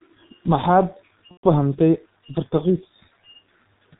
Maxaad fahantay Boortaqiis?